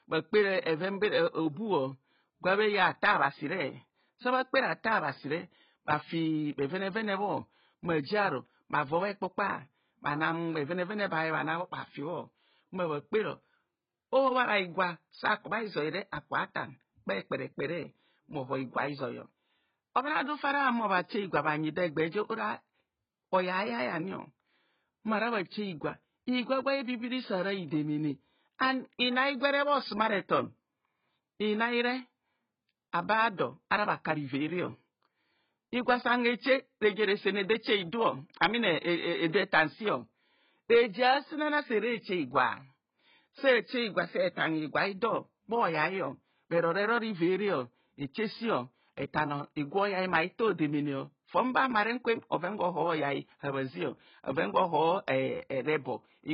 Bhakeper obu gwa bhe yar atar bassey sa bha kpe ata bassey bhavi bhevene vene bho mma bha jiaru bhavo hekpu kpa bhanam bhevene ba bhe bhana bho ava fi bho mma bha kpero so hobhara higwa sasa bha ku bha hizoire bha tan bha ekperekpe mmoho hig wa a'hizoi bhoven a'odu fara bha humor bha cha higwa bhayidor egba je ora oya yai ani mma hara bha chehigwa gwa ebibiri sa hara hidemene an inai gwere bha osumaretom inaire mene an inai gwere bha osumaretom inaire abador ahara bha kar ivere higwa san heche rejere sene dor eche hidu amin ede tan sio reje ase nana sere che higwa se che higwa se tan aigwa hido bho yaio bherorerore ivere eche sio etamo, higwa oyai mahitar hodemene fon ba bha mare nkwem bhoven fa bho hor oyai a habhaze, bhoven fa bho hor rebor